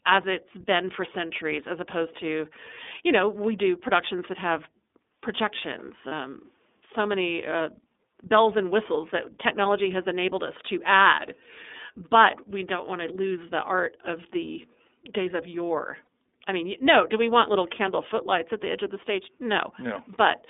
as it's been for centuries, as opposed to, you know, we do productions that have projections. Um, so many. Uh, bells and whistles that technology has enabled us to add but we don't want to lose the art of the days of yore. I mean, no, do we want little candle footlights at the edge of the stage? No. No. But